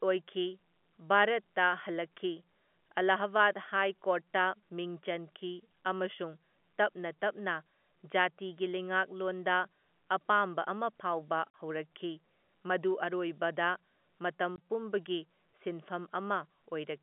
ꯑꯣꯏꯈꯤ, ꯚꯥꯔꯠꯇ ꯍꯜꯂꯛꯈꯤ, ꯑꯂꯥꯍꯕꯥꯗ ꯍꯥꯏ ꯀꯣꯔꯠꯇ ꯃꯤꯡ ꯆꯟꯈꯤ ꯑꯃꯁꯨꯡ ꯇꯞꯅ ꯇꯞꯅ ꯖꯥꯇꯤꯒꯤ ꯂꯩꯉꯥꯛꯂꯣꯟꯗ ꯑꯄꯥꯝꯕ ꯑꯃ ꯐꯥꯎꯕ ꯍꯧꯔꯛꯈꯤ, ꯃꯗꯨ ꯑꯔꯣꯏꯕꯗ ꯃꯇꯝ ꯄꯨꯝꯕꯒꯤ ꯁꯤꯟꯐꯝ ꯑꯃ ꯑꯣꯏꯔꯛꯈꯤ꯫